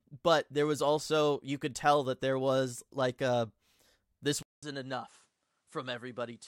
but there was also you could tell that there was like a uh, this wasn't enough from everybody